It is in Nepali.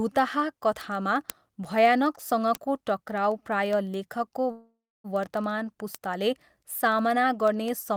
भुताहा कथामा, भयानकसँगको टकराउ प्रायः लेखकको वर्तमान पुस्ताले सामना गर्ने समस्याहरूको